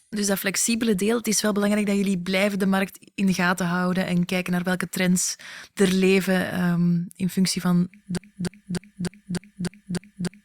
Dus dat flexibele deel, het is wel belangrijk dat jullie blijven de markt in de gaten houden en kijken naar welke trends er leven ehm, in functie van de